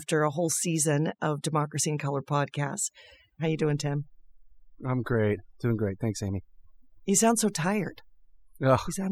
after a whole season of Democracy in Color podcasts. How you doing, Tim? I'm great. Doing great. Thanks, Aimee. You sound so tired. Oh, I'm